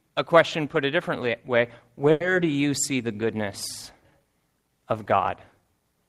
a question put a different way where do you see the goodness of God